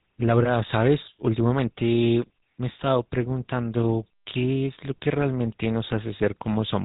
Laura, ¿sabes? Últimamente me he estado preguntando qué es lo que realmente nos hace ser como